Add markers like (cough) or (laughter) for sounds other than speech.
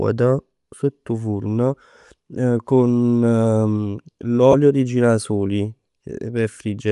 ruot sott 'o furn, con (hesitation) l'olio di girasoli per friggere.